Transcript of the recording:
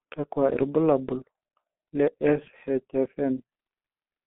kakua irbulabol le SHFM?